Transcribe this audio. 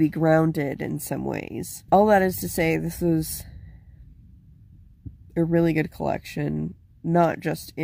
grounded in some ways. All that is to say, this is a really good collection, not just